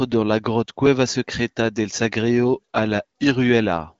dans la grotte Cueva Secreta del Sagreo à La Iruela.